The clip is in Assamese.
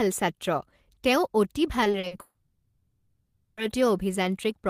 ছাত্ৰ! তেওঁ অতি ভাল ৰেংকৰ সৰ্বভাৰতীয় অভিযান্ত্ৰিক